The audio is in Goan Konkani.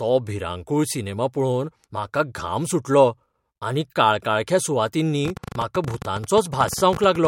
तो भिरांकूळ सिनेमा पळोवन म्हाका घाम सुटलो आनी काळकाळख्या सुवातींनी म्हाका भुतांचोच भास जावंक लागलो.